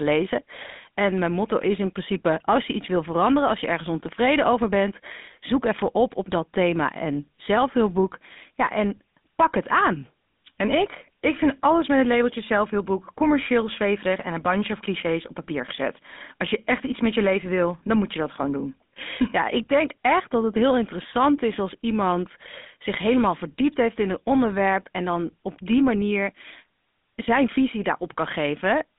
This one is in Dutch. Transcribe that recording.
gelezen. En mijn motto is in principe: als je iets wil veranderen, als je ergens ontevreden over bent, zoek even op op dat thema en zelfhulpboek. Ja, en pak het aan. En ik? Ik vind alles met het labeltje zelf heel boek commercieel, zweverig en een bunch of clichés op papier gezet. Als je echt iets met je leven wil, dan moet je dat gewoon doen. Ja, ik denk echt dat het heel interessant is als iemand zich helemaal verdiept heeft in een onderwerp en dan op die manier zijn visie daarop kan geven.